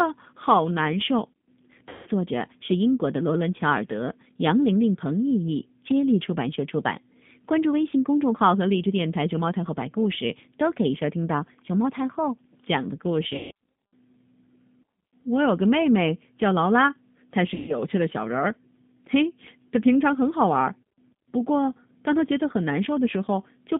的好难受》。它作者是英国的罗伦·乔尔德，杨玲玲、彭毅毅接力出版社出版。关注微信公众号和荔枝电台“熊猫太后”摆故事，都可以收听到熊猫太后讲的故事。我有个妹妹叫劳拉，她是有趣的小人儿。嘿，她平常很好玩，不过。当他觉得很难受的时候，就